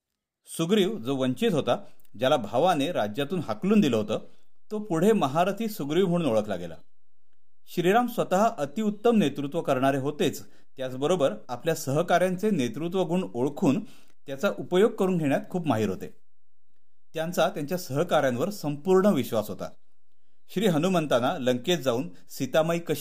सुग्रीव जो वंचित होता ज्याला भावाने राज्यातून हाकलून दिलं होतं तो पुढे महारथी सुग्रीव म्हणून ओळखला गेला श्रीराम स्वतः अतिउत्तम नेतृत्व करणारे होतेच त्याचबरोबर आपल्या सहकाऱ्यांचे नेतृत्व गुण ओळखून त्याचा उपयोग करून घेण्यात खूप माहीर होते त्यांचा त्यांच्या सहकाऱ्यांवर संपूर्ण विश्वास होता श्री हनुमंतांना लंकेत जाऊन सीतामाई कशी